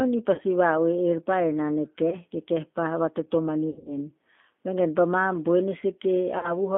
non, ir pasi va oe err pa henan e keh. E keh pah vatotomanin en. Vengen pa ma boen i seke avuh